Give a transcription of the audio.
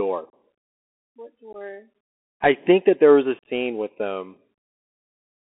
door? What door? I think that there was a scene with them,